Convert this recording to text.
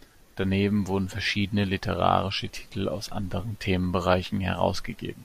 Daneben wurden verschiedene literarische Titel aus anderen Themenbereichen herausgegeben.